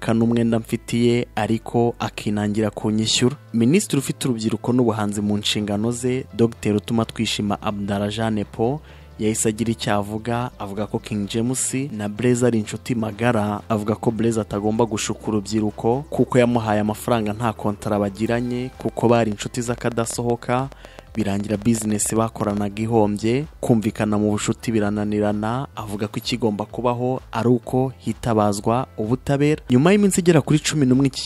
n’umwenda mfitiye ariko akinangira kunyishyura minisitiri ufite urubyiruko n'ubuhanzi mu nshingano ze Dr utuma twishima abdara jeanne paul yahise agira icyo avuga avuga ko King James na Blaze ari inshuti magara avuga ko Blaze atagomba gushuka urubyiruko kuko yamuhaye amafaranga nta kontara bagiranye kuko bari inshuti z'akadasohoka birangira bizinesi bakoranaga ihombye kumvikana mu bushuti birananirana avuga ko ikigomba kubaho ari uko hitabazwa ubutabera nyuma y'iminsi igera kuri cumi n'umwe iki